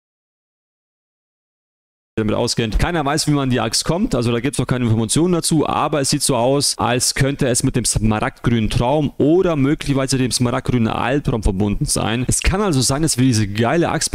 getan damit auskennt. Keiner weiß, wie man die Axt kommt, also da gibt es noch keine Informationen dazu, aber es sieht so aus, als könnte es mit dem smaragdgrünen Traum oder möglicherweise dem smaragdgrünen Albtraum verbunden sein. Es kann also sein, dass wir diese geile Axt